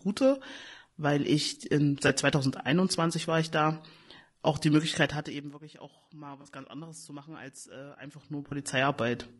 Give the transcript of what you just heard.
zugute, weil ich in, seit 2021 war ich da, auch die Möglichkeit hatte, eben wirklich auch mal was ganz anderes zu machen als äh, einfach nur Polizeiarbeit.